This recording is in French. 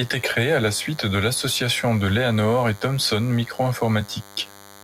été créé à la suite de l'association de Léanord et Thomson Micro-Informatique.